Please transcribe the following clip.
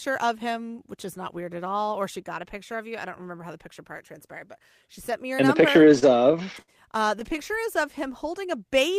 of him, which is not weird at all, or she got a picture of you. I don't remember how the picture part transpired, but she sent me your and number. the picture is of? Uh, the picture is of him holding a baby